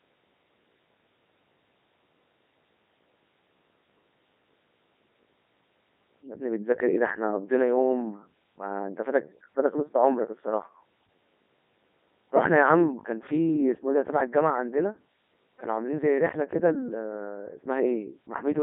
يا ابني بتذاكر ايه ده احنا قضينا يوم ما انت فاتك فاتك نص عمرك الصراحه رحنا يا عم كان في اسمه ايه ده تبع الجامعه عندنا كانوا عاملين زي رحله كده ال- اسمها ايه محميه